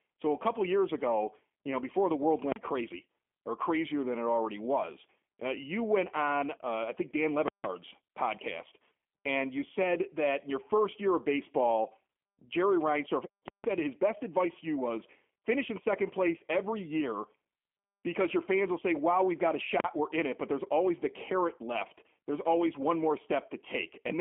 So a couple years ago, you know, before the world went crazy or crazier than it already was, uh, you went on, uh, I think Dan Le Batard's podcast, and you said that in your first year of baseball, Jerry Reinsdorf, he said his best advice to you was finish in second place every year because your fans will say, "Wow, we've got a shot, we're in it," but there's always the carrot left there's always one more step to take. And